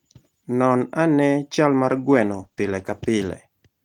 Non ane chal mar gweno pile ka pile.